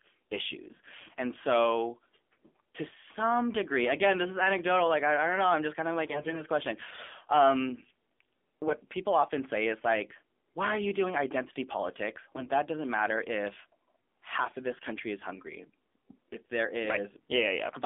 issues, and so to some degree, again, this is anecdotal. Like I, I don't know, I'm just kind of like answering this question. Um, what people often say is like, why are you doing identity politics when that doesn't matter if half of this country is hungry if there is right. yeah, yeah.